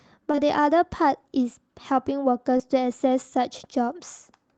but the other part is helping workers to access such jobs